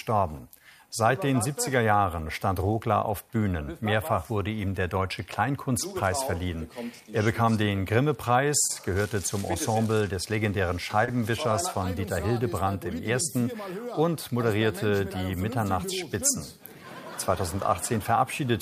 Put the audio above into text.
gestorben. Seit den 70er Jahren stand Rogler auf Bühnen. Mehrfach wurde ihm der Deutsche Kleinkunstpreis verliehen. Er bekam den Grimme-Preis, gehörte zum Ensemble des legendären Scheibenwischers von Dieter Hildebrand im Ersten und moderierte die Mitternachtsspitzen. 2018 verabschiedete